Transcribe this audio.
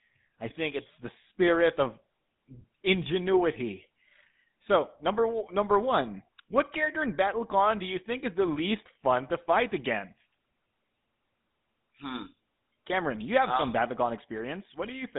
I think it's the spirit of ingenuity. So, number, w- number one, what character in BattleCon do you think is the least fun to fight against? Hmm. Cameron, you have um, some uh, Battlecon experience. What do you